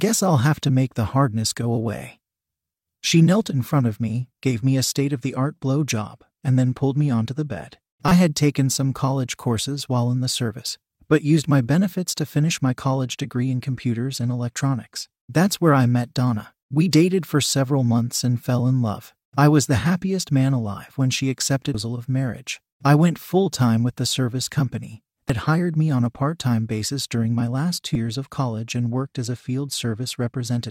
guess I'll have to make the hardness go away. She knelt in front of me, gave me a state of the art blow job, and then pulled me onto the bed. I had taken some college courses while in the service, but used my benefits to finish my college degree in computers and electronics. That's where I met Donna. We dated for several months and fell in love. I was the happiest man alive when she accepted proposal of marriage. I went full time with the service company had hired me on a part time basis during my last two years of college and worked as a field service representative,